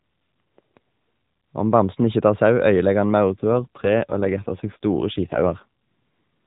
Om bamsen ikkje tar sau, øydelegg han maurtuer, tre og legg etter seg store skithaugar.